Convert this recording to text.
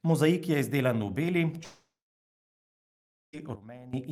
Mozaik je izdelan v beli, rumeni